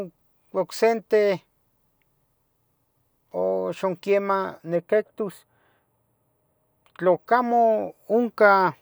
ocsente, uxa quiemah nicactus, tlacamo oncah